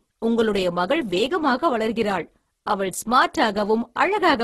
உங்களுடைய மகள் வேகமாக வளர்கிறாள். அவள் ஸ்மார்ட்டாகவும் அழகாகவும்